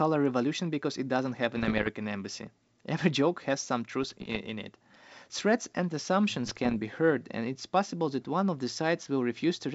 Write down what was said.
color revolution because it doesn't have an American embassy. Every joke has some truth in it. Threats and assumptions can be heard, and it's possible that one of the sides will refuse to